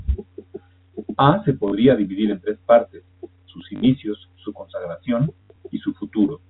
A se podría dividir en tres partes, sus inicios, su consagración y su futuro.